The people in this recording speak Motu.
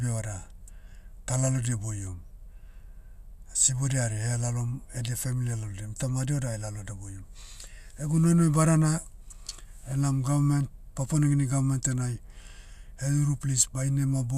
bevada, ta lalodia boiom. Sibodia hari ehelalom, edia family elalodiam ita madi vada elaloda boiom. Egu noinoi badana, elaom gavment, papua niugini gavment enai, heduru plis bainema